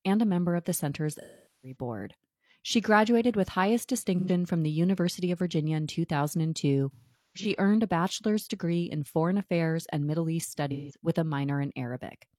and a member of the center's board. She graduated with highest distinction from the University of Virginia in 2002, where she earned a bachelor's degree in foreign affairs and Middle East studies with a minor in Arabic.